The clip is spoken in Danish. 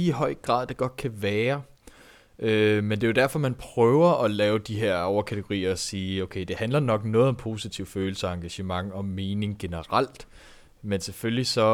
i høj grad, det godt kan være. Øh, men det er jo derfor, man prøver at lave de her overkategorier og sige, okay, det handler nok noget om positiv følelse, engagement og mening generelt. Men selvfølgelig så